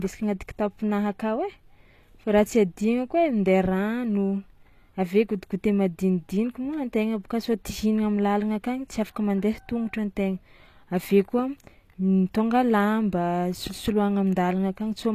indesiky agnaty kitaponakahy akao e, raha tsy adignako ai minday rano avy eo goûtegoûté madinidiniky moa an-tegna aby ka sao tia hinagna am'làlagna akagny tsy afaka mandeha tongotro an-tegna, avy eo koa mitônga lamba solosoloagna amin-dàlagna akagny tsao